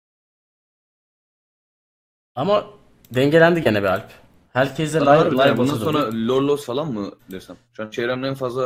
Ama dengelendi gene bir Alp. Herkese layık layık Bundan sonra Lorlos falan mı desem? Şu an çevremden en fazla